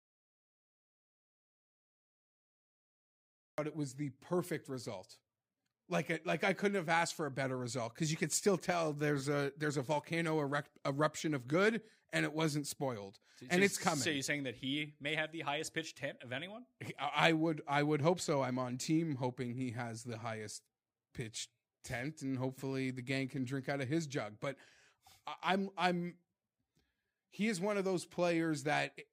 thought it was the perfect result like a, uh, like I couldn't have asked for a better result because you could still tell there's a there's a volcano eruption of good and it wasn't spoiled so, and so it's coming. So you're saying that he may have the highest pitched hit of anyone? I, I would I would hope so. I'm on team hoping he has the highest pitched tent and hopefully the gang can drink out of his jug. But I'm I'm he is one of those players that